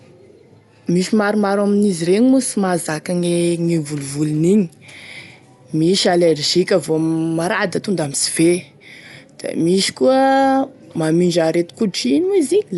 misy maromaro amn'izy regny moa sy mahazaka gne gne volovolony igny, misy alerzika vo ma raha da tonga da mitsivehy, da misy koa mamindra aretin-koditry ino moa izy igny,